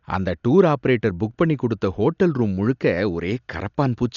அந்த tour operator book பண்ணி கொடுத்த ஹோட்டல் ரூம் முழுக்க ஒரே கரப்பான்பூச்சி